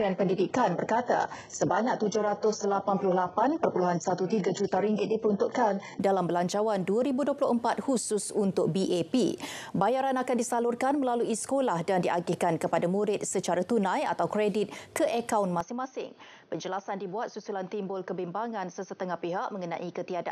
Pendidikan berkata sebanyak RM788.13 juta ringgit diperuntukkan dalam belanjawan 2024 khusus untuk BAP. Bayaran akan disalurkan melalui sekolah dan diagihkan kepada murid secara tunai atau kredit ke akaun tahun masing-masing. Penjelasan dibuat susulan timbul kebimbangan sesetengah pihak mengenai ketiadaan